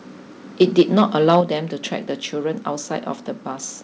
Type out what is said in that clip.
it did not allow them to track the children outside of the bus